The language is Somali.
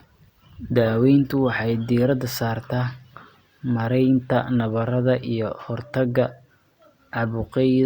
Daaweyntu waxay diiradda saartaa maaraynta nabarrada iyo ka hortagga caabuqyada